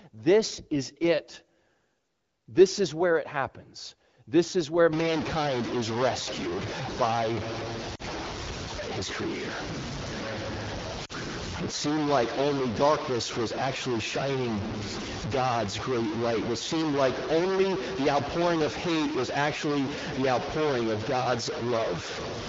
This is it. This is where it happens. This is where mankind is rescued by his creator. What seemed like only darkness was actually shining God's great light. What seemed like only the outpouring of hate was actually the outpouring of God's love.